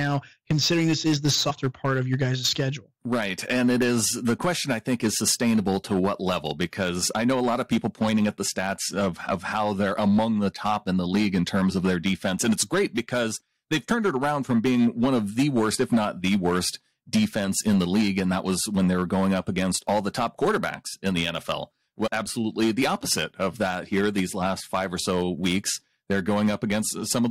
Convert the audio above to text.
now, considering this is the softer part of your guys' schedule. Right. And it is the question I think is sustainable to what level? Because I know a lot of people pointing at the stats of, of how they're among the top in the league in terms of their defense. And it's great because they've turned it around from being one of the worst, if not the worst, defense in the league. And that was when they were going up against all the top quarterbacks in the NFL. Well, absolutely the opposite of that here these last five or so weeks. They're going up against uh, some of